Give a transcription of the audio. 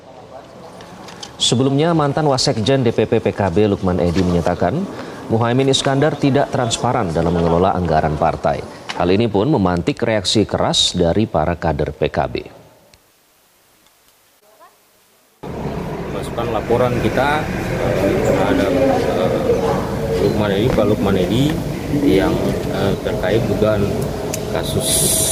Sebelumnya mantan Wasekjen DPP PKB Lukman Edi menyatakan Muhaimin Iskandar tidak transparan dalam mengelola anggaran partai. Hal ini pun memantik reaksi keras dari para kader PKB. memasukkan laporan kita terhadap eh, Lukman Edi, Pak Lukman Edi yang eh, terkait dugaan kasus